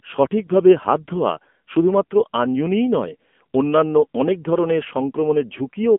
সঠিকভাবে হাত ধোয়া শুধুমাত্র আঞ্জনিই নয়, অন্যান্য অনেক ধরনের সংক্রমণের ঝুঁকিও